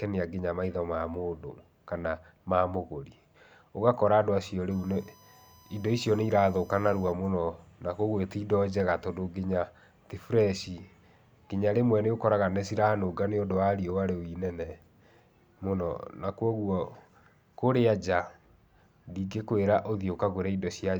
nginya maitho ma mũndũ kana ma mũgũri. Ũgakora andũ acio rĩu indo icio nĩ irathũka narua mũno na kũguo ti indo njega tondũ nginya ti fresh nginya rĩmwe nĩ ũkoraga nĩ ciranunga nĩ ũndũ wa riũa rĩu inene mũno na kũguo kũrĩa nja, ndingĩkwĩra ũthiĩ ũkagũre indo cia